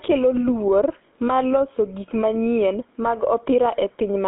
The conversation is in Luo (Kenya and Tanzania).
makelo luor mar loso gik manyien mag opira e piny